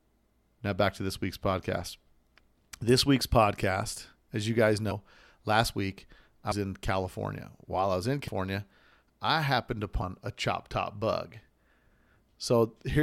now back to this week's podcast. This week's podcast, as you guys know, last week I was in California. While I was in California, I happened upon a chop top bug. So here's